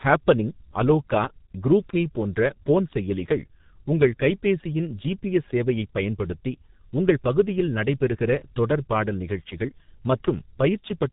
happening, Aloha, GroupMe போன்ற phone செயலிகள் உங்கள் கைபேசியின் ஜிபிஎஸ் சேவையைப் பயன்படுத்தி உங்கள் பகுதியில் நடைபெறுகிற தொடர்பாடல் நிகழ்ச்சிகள் மற்றும் பயிற்சிப்